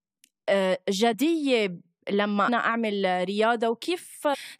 آه، جدية لما انا اعمل رياضه وكيف